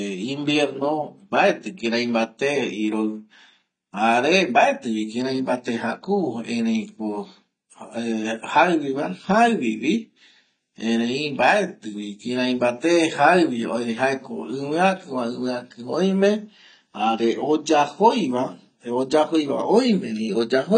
invierno mbaeti kirei mbate jare mbaeti vi kirei mbate jakuvo erei ko jaivi va jaivivi erei mbaeti vi kirei mbate jaivi erei jaeko iviaki oime jare oyajoiva oime vi oyajoi